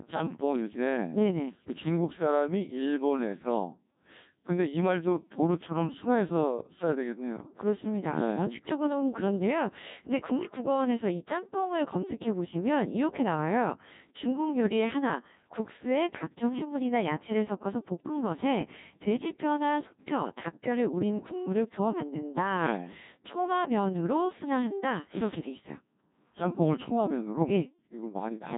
짬뽕 이렇게 돼. 네네. 그 중국 사람이 일본에서 근데 이 말도 보루처럼 순화해서 써야 되겠네요. 그렇습니다. 네. 원칙적으로는 그런데요. 근데 국립국어원에서 이 짬뽕을 검색해 보시면 이렇게 나와요. 중국 요리의 하나, 국수에 각종 해물이나 야채를 섞어서 볶은 것에 돼지뼈나 소뼈, 닭뼈를 우린 국물을 부어 만든다. 네. 초마면으로 순화한다. 이렇게 돼 있어요. 짬뽕을 초마면으로? 예. 이거 많이